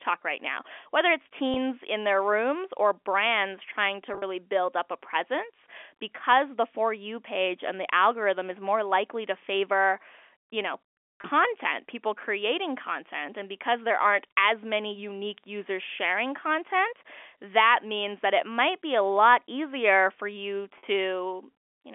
TikTok right now, whether it's teens in their rooms or brands trying to really build up a presence, because the For You page and the algorithm is more likely to favor, you know, content, people creating content, and because there aren't as many unique users sharing content, that means that it might be a lot easier for you to you